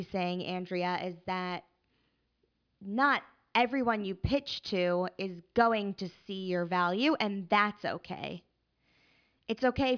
saying, Andrea, is that not everyone you pitch to is going to see your value, and that's okay. It's okay